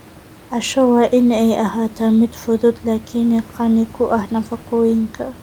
Casho waa in ay ahaataa mid fudud laakiin qani ku ah nafaqooyinka.